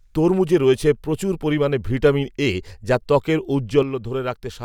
তরমুজে রয়েছে প্রচুর পরিমাণে ভিটামিন এ, যা ত্বকের ঔজ্জল্য ধরে রাখতে